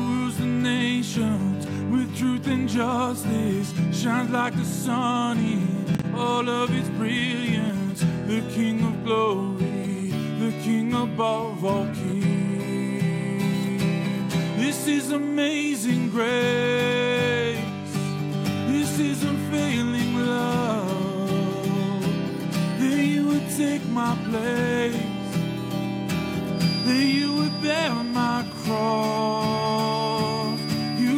rules the nations with truth and justice, shines like the sun all of his brilliance, the King of glory, the King above all kings. This is amazing grace, this is unfailing love, that you would take my place, that you would bear my cross.